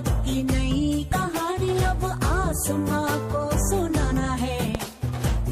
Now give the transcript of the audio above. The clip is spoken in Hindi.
की नई कहानी अब आसमां को सुनाना है